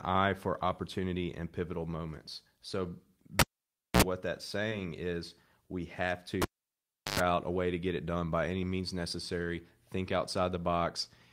eye for opportunity and pivotal moments. So what that's saying is we have to out a way to get it done by any means necessary, think outside the box,